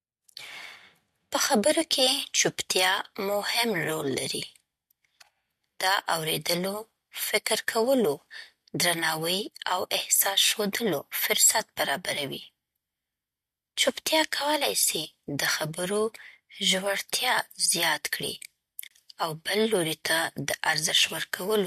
ه خبرو کې چپتیا مهم رول لري؛ دا اورېدلو، فکر کولو، درناوي او احساس ښودلو فرصت برابروي. چپتیا کولی سي د خبرو ژورتیا زیات کړي او بل لوري ته د ارزښت ورکولو